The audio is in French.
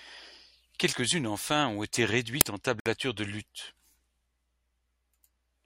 Quelques-unes enfin ont été réduites en tablature de luth.